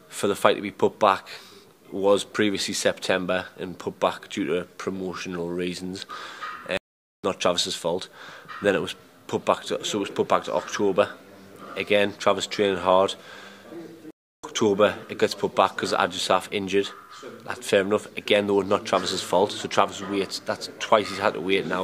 for the fight to be put back was previously September and put back due to promotional reasons, not Travis's fault. Then it was put back to so it was put back to October. Again, Travis training hard. October it gets put back because Ajisafe injured. That's fair enough. Again though, not Travis's fault. So Travis waits. That's twice he's had to wait now